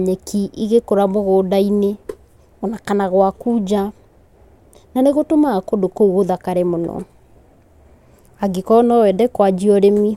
nyeki igĩkũra mũgũnda-inĩ ona kana gwaku nja na nĩ gũtũmaga kũndũ kũu gũthakare mũno angĩkorwo no wende kwanjia ũrĩmi